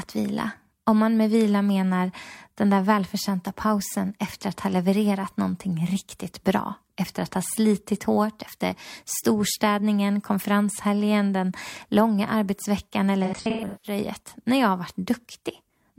att vila. Om man med vila menar den där välförtjänta pausen efter att ha levererat någonting riktigt bra. Efter att ha slitit hårt efter storstädningen, konferenshelgen, den långa arbetsveckan eller trädgårdsröjet. När jag har varit duktig,